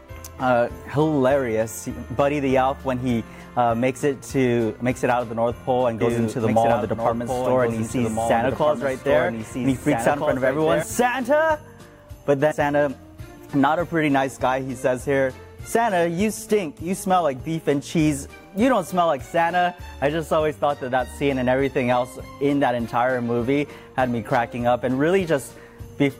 Uh, hilarious, Buddy the Elf when he uh, makes it to makes it out of the North Pole and goes into the mall and the department store and he sees Santa Claus right there and he freaks out in front of everyone, Santa! But then Santa, not a pretty nice guy, he says here, Santa, you stink. You smell like beef and cheese you don't smell like Santa. I just always thought that that scene and everything else in that entire movie had me cracking up and really just beefed